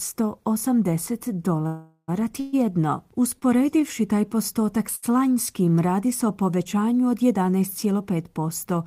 580 dolara tjedno. Usporedivši taj postotak s lanjskim radi se o povećanju od 11,5%,